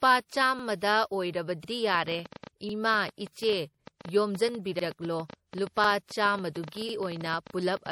ꯆꯥꯝꯃꯗ ꯑꯣꯏꯔꯗꯤ ꯌꯥꯔꯦ, ꯏꯃꯥ ꯏꯆꯦ ꯌꯣꯝꯖꯟꯕꯤꯔꯛꯂꯣ, ꯂꯨꯄꯥ ꯆꯥꯝꯃꯗꯨꯒꯤ ꯑꯣꯏꯅ ꯄꯨꯂꯞ ꯑꯗꯨꯝ꯫